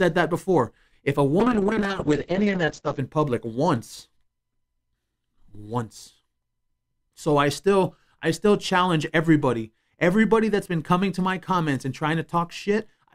said that before. If a woman went out with any of that stuff in public once, once. So I still I still challenge everybody. Everybody that's been coming to my comments and trying to talk shit,